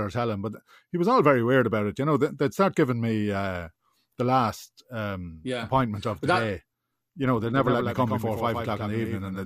tell him, but he was all very weird about it. You know, they, would start giving me uh, the last um, yeah. appointment of the that, day you know, they'd never let me come before five o'clock in the evening, and